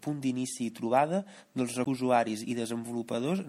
punt d'inici i trobada dels que usuaris i desenvolupadors